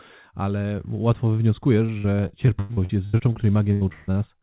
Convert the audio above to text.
ale łatwo wywnioskujesz, że cierpliwość jest rzeczą, której magia nauczyła nas